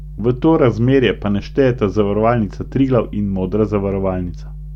V to razmerje pa ne štejeta Zavarovalnica Triglav in Modra zavarovalnica.